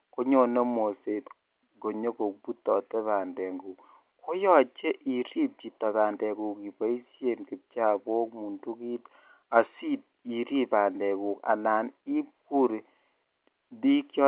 konyone moset konyoko butote bandekuk, koyoche iriib chito bandekuk iboishen kipchabok, mundukit, asiirib bandekuk anaan ikur biiik